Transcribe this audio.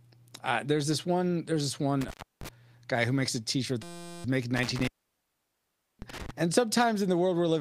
uh, there's this one, there's this one guy who makes a T-shirt "Make and sometimes in the world we're living